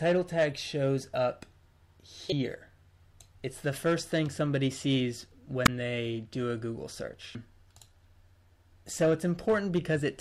title tag shows up here. It's the first thing somebody sees when they do a Google search. So it's important because it